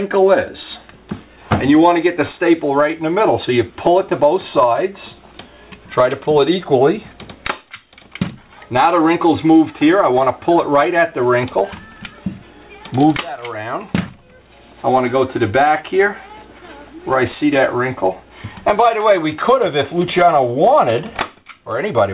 wrinkle is, and you want to get the staple right in the middle. So you pull it to both sides, try to pull it equally. Now the wrinkle's moved here. I want to pull it right at the wrinkle. Move that around. I want to go to the back here, where I see that wrinkle. And by the way, we could have, if Luciano wanted, or anybody